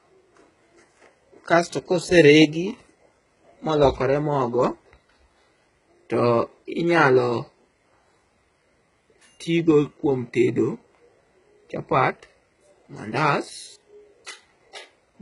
kasto koseregi molokore mogo tinyalo tigo kuom tedo chapat, mandas